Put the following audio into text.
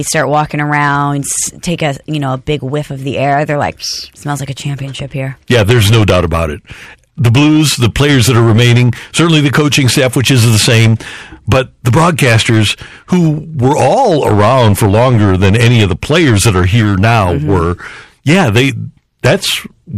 start walking around, take a you know a big whiff of the air, they're like, smells like a championship here. Yeah, there's no doubt about it. The Blues, the players that are remaining, certainly the coaching staff, which is the same, but the broadcasters who were all around for longer than any of the players that are here now mm-hmm. were, yeah, they that's